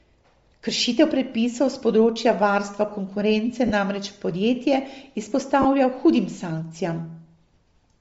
Kršitev predpisov s področja varstva konkurence namreč podjetje izpostavlja hudim sankcijam.